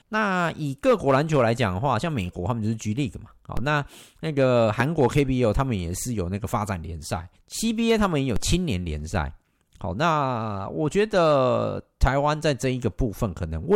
那以各国篮球来讲的话，像美国他们就是 G League 嘛，好，那那个韩国 KBO 他们也是有那个发展联赛，CBA 他们也有青年联赛。好，那我觉得台湾在这一个部分，可能未